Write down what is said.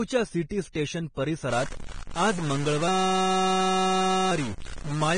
city station परिसरात आज मंगळवारी मायावती यांची मोठी